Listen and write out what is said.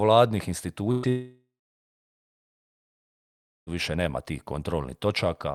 vladnih institucija, više nema tih kontrolnih točaka